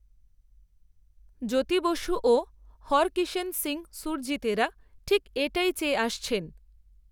জ্যোতি বসু, ও হরকিষেণ সিংহ সুরজিতেরা, ঠিক এটাই চেয়ে আসছেন